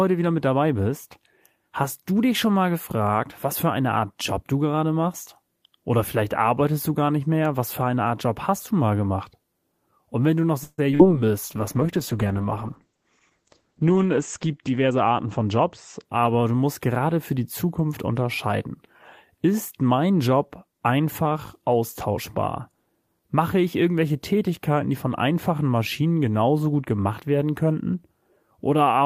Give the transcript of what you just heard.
heute wieder mit dabei bist. Hast du dich schon mal gefragt, was für eine Art Job du gerade machst? Oder vielleicht arbeitest du gar nicht mehr, was für eine Art Job hast du mal gemacht? Und wenn du noch sehr jung bist, was möchtest du gerne machen? Nun, es gibt diverse Arten von Jobs, aber du musst gerade für die Zukunft unterscheiden. Ist mein Job einfach austauschbar? Mache ich irgendwelche Tätigkeiten, die von einfachen Maschinen genauso gut gemacht werden könnten? Oder